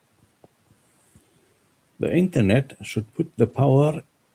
The Internet should put the power